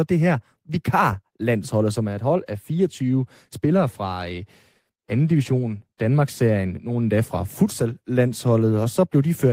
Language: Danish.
det her vikarlandsholdet, som er et hold af 24 spillere fra... Øh, anden division, Danmarksserien, nogen endda fra futsal-landsholdet, og så blev de ført